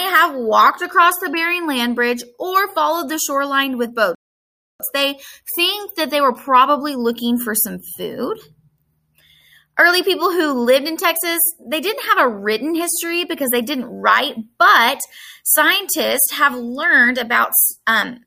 have walked across the Bering Land Bridge or followed the shoreline with boats. They think that they were probably looking for some food. Early people who lived in Texas, they didn't have a written history because they didn't write, but scientists have learned about um,